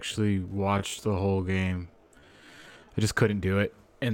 actually watched the whole game. I just couldn't do it, and